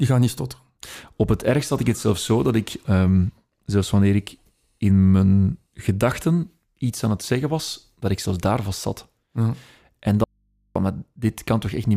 die gaan niet stotteren. Op het ergst had ik het zelfs zo dat ik, um, zelfs wanneer ik in mijn gedachten iets aan het zeggen was, dat ik zelfs daar vast zat. En dan van, dit kan toch echt niet